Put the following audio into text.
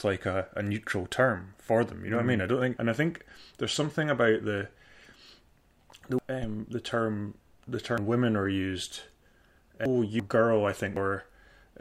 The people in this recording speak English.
like a, a neutral term for them. You know mm. what I mean? Mm. I don't think, and I think there's something about the the um, the term the terms and women are used. people use girl, I think, for